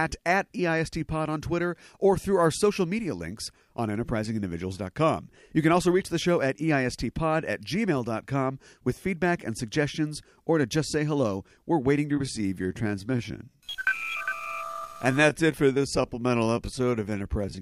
at, at EISTpod on Twitter or through our social media links on enterprisingindividuals.com. You can also reach the show at EISTpod at gmail.com with feedback and suggestions or to just say hello. We're waiting to receive your transmission. And that's it for this supplemental episode of Enterprising